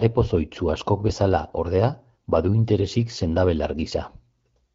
pozoitsu askok bezala, ordea, badu interesik sendabelar gisa.